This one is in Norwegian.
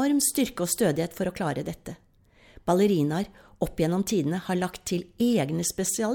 styrke og stødighet for å klare dette. Ballerinaer opp gjennom tidene har lagt til egne